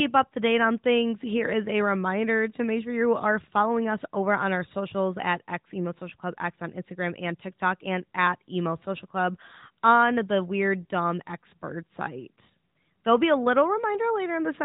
keep up to date on things, here is a reminder to make sure you are following us over on our socials at X Emo Social Club X on Instagram and TikTok and at Emo Social Club on the Weird Dumb Expert site. There'll be a little reminder later in this